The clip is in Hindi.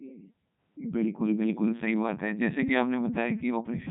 बिल्कुल बिल्कुल सही बात है जैसे कि आपने बताया कि ऑपरेशन